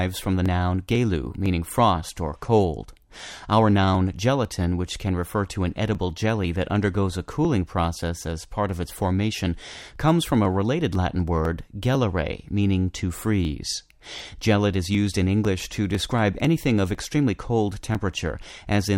from the noun gelu, meaning frost or cold. Our noun, gelatin, which can refer to an edible jelly that undergoes a cooling process as part of its formation, comes from a related Latin word, gelare, meaning to freeze. Gelid is used in English to describe anything of extremely cold temperature, as in